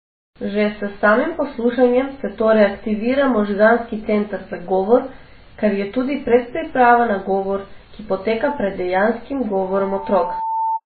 Že s samim poslušanjem se torej aktivira možganski center za govor, kar je tudi predpriprava na govor, ki poteka pred dejanskim govorom otroka.